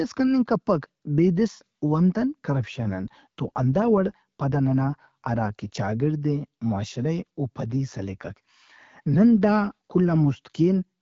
کننگ کپک بیدس او انت ان کرپشن ان۔ تو ہندوڑ پدا ننا ہرا کہ چاگڑد ئے، معاشرہ ئے او پدی سلکک۔ نن دا کل ان مُست کین